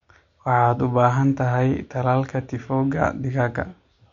Waxaad u baahan tahay tallaalka tiifowga digaagga.